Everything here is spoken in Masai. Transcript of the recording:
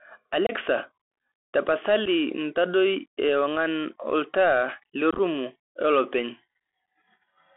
alexa tapasali ntadoi ewang'an oltaa lerumu olopeny